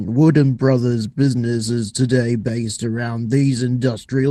Woodham Brothers business is today based around these industrial